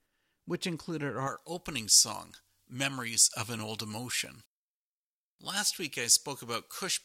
which included our opening song, memories of an old emotion. Last week I spoke about Kush